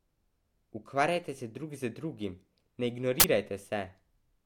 Ukvarjajte se drug z drugim, ne ignorirajte se!